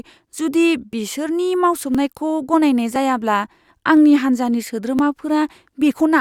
जुदि बिसोरनि मावसोमनायखौ गनायनाय जायाब्ला आंनि हान्जानि सोद्रोमाफोरा बेखौ